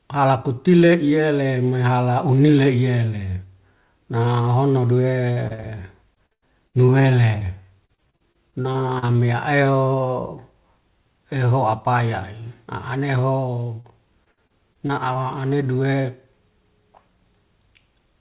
hala kitile iyele mai hala unile iyele, na hono duwe duwele na meaeho eho apaya, aneho na'a ane duwe